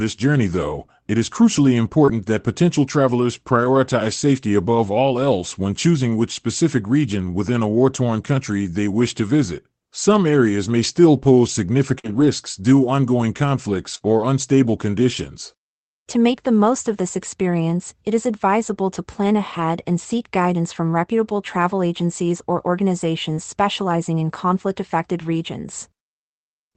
this journey, though, it is crucially important that potential travelers prioritize safety above all else when choosing which specific region within a war torn country they wish to visit. Some areas may still pose significant risks due to ongoing conflicts or unstable conditions. To make the most of this experience, it is advisable to plan ahead and seek guidance from reputable travel agencies or organizations specializing in conflict affected regions.